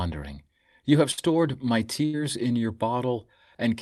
wandering. You have stored my tears in your bottle and